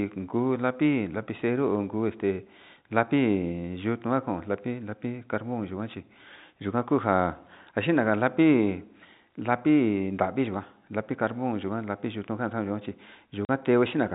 kuu lapi, lapicero onkuu este lapi yunukon lapi carbon yikuan chi yuu ka'a kunja naxhikuan an lapi lapi nravi yikuan lapi carbon yikuan lapi yutukan xanrio vichi yuu kateo xhinaga